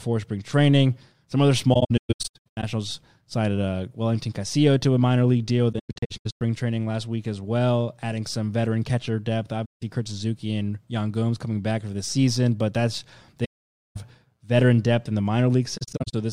before spring training. Some other small news: Nationals signed a uh, Wellington Castillo to a minor league deal with an invitation to spring training last week as well, adding some veteran catcher depth. Obviously, Kurt Suzuki and Yan Gomes coming back for the season, but that's they veteran depth in the minor league system. So this